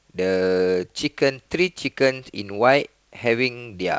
the chicken three chicken in white having their